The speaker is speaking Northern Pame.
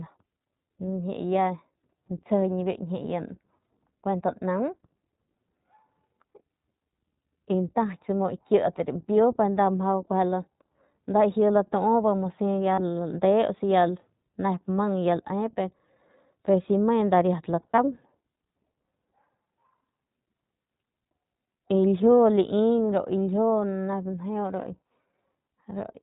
ya ntsjijiñ ya kuet naung y ntaki kit rampiu y ya nda laji latu y kun ya lai y nkjuande lai kara